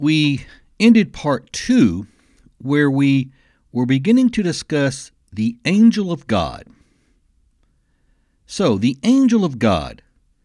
we ended part two where we were beginning to discuss the angel of God. So, the angel of God,